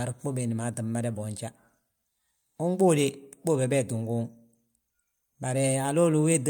bari ɓuu biindi maa tti mada boonja. Unɓuu de ɓuu be bee tti guuŋi bari haloolu uwéetim